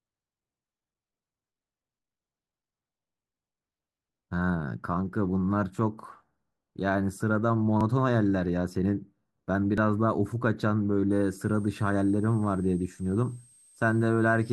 Ha, kanka bunlar çok yani sıradan monoton hayaller ya senin. Ben biraz daha ufuk açan böyle sıra dışı hayallerim var diye düşünüyordum. Sen de böyle herkes